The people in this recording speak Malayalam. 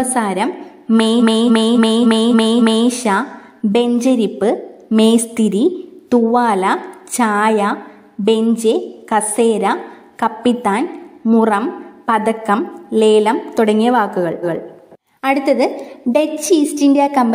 കുംഭസാരം മേശ ബെഞ്ചരിപ്പ് മേസ്തിരി തുവാല ചായ ബെഞ്ച് കസേര കപ്പിത്താൻ മുറം പതക്കം ലേലം തുടങ്ങിയ വാക്കുകൾ അടുത്തത് ഡച്ച് ഈസ്റ്റ് ഇന്ത്യ കമ്പനി